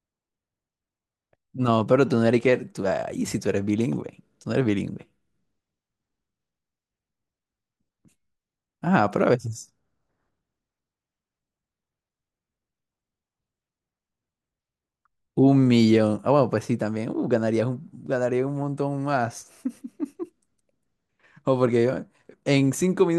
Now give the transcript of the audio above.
No, pero tú no eres que, tú, ay, si tú eres bilingüe, tú no eres bilingüe. Ah, pero a veces. Un millón. Ah, bueno, pues sí, también. uh, ganarías un, ganaría un montón más. O porque yo- en cinco